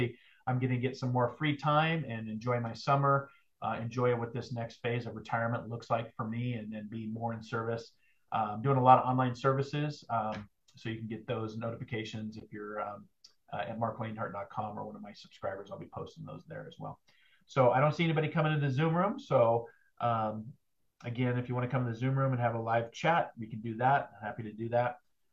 I'm going to get some more free time and enjoy my summer, uh, enjoy what this next phase of retirement looks like for me, and then be more in service. um, doing a lot of online services. Um, so you can get those notifications if you're um, uh, at marclainhart.com or one of my subscribers. I'll be posting those there as well. So I don't see anybody coming into the Zoom room. So um, again, if you want to come to the Zoom room and have a live chat, we can do that. I'm happy to do that.